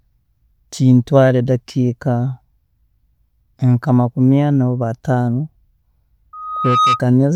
kintwaarra edakiika nka makumi ana oba ataana kweteekaniza